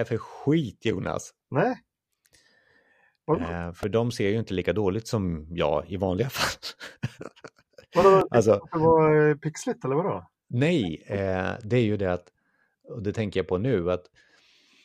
för skit Jonas? Nej. Eh, för de ser ju inte lika dåligt som jag i vanliga fall. Vadå, alltså, det var eh, pixligt eller vadå? Nej, eh, det är ju det att, och det tänker jag på nu, att